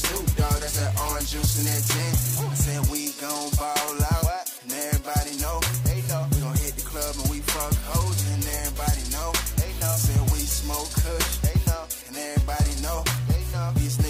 soup, dog. That's that orange.